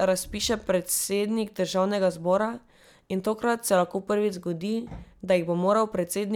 razpiše predsednik državnega zbora in tokrat se lahko prvič zgodi, da jih bo moral predsednik